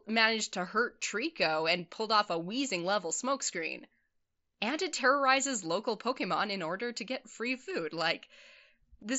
managed to hurt Treecko and pulled off a wheezing level smokescreen. And it terrorizes local Pokemon in order to get free food. Like, this